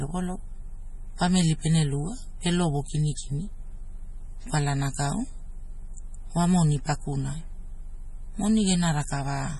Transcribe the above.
lovolovo. Pamili pene iugaa, velovo kinikini, kwalana kauna, wa moni pakunai, moni gena rakave,